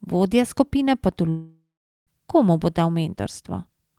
Vodja skupine pa komu bo dal mentorstvo.